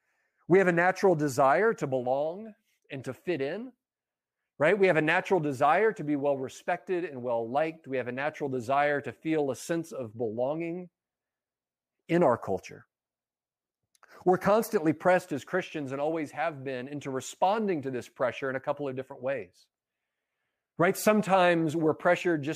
We have a natural desire to belong and to fit in right? We have a natural desire to be well respected and well liked. We have a natural desire to feel a sense of belonging in our culture. We're constantly pressed as Christians and always have been into responding to this pressure in a couple of different ways. Right? Sometimes we're pressured just